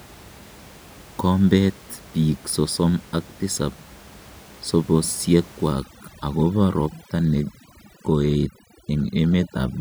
Kombeet biik sosom ak tisab sobosiekwak agobo robtaa negoeet en emet ab